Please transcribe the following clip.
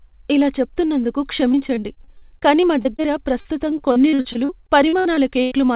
ఇలా చెప్తున్నందుకు క్షమించండి, కానీ మా దగ్గర ప్రస్తుతం కొన్ని రుచులు, పరిమాణాల కేక్లు